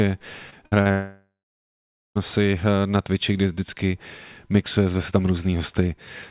hraje, přenosy eh, na Twitchi, kde vždycky mixuje, zve se tam různý hosty.